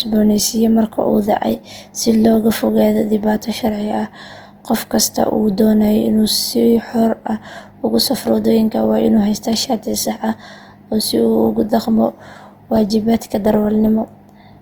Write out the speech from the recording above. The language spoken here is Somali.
cusbooneysiiyo marka uu dhacay si looga fogaado dhibaato sharci ah. Qof kasta oo doonaya inuu si xor ah ugu safro waddooyinka waa inuu haystaa shati sax ah si uu ugu dhaqmo waajibaadka darawalnimo.